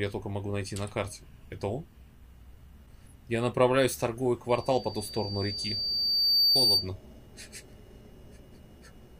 я только могу найти на карте. Это он? Я направляюсь в торговый квартал по ту сторону реки. Холодно.